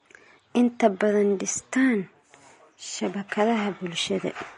inta badan dhistaan ??shabakadaha bulshada.